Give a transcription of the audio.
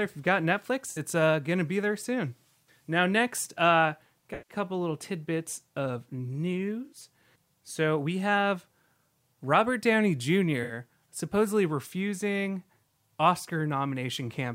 if you've got Netflix. It's uh, gonna be there soon. Now next, uh, got couple little tidbits of news. So we have Robert Downey Jr. supposedly refusing Oscar nomination